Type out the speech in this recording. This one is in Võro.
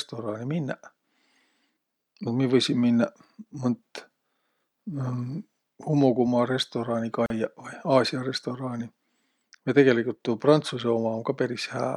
restoraani minnäq. No mi võisiq minnäq mõnt hummogumaa restoraani kaia vai, Aasia restoraani? Ja tegeligult tuu Prantsusõ uma um ka peris hää.